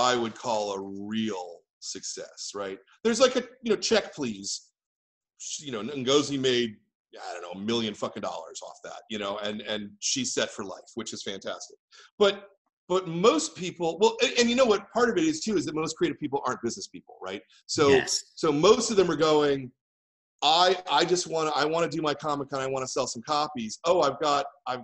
I would call a real success, right? There's like a you know check please, you know Ngozi made I don't know a million fucking dollars off that, you know, and and she's set for life, which is fantastic. But but most people well and, and you know what part of it is too is that most creative people aren't business people right so yes. so most of them are going i i just want to i want to do my comic con i want to sell some copies oh i've got i've